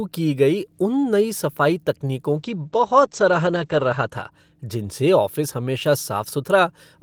की गई उन नई सफाई तकनीकों की बहुत सराहना कर रहा था जिनसे ऑफ़िस हमेशा साफ सुथरा